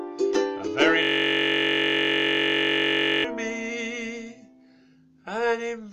A very me and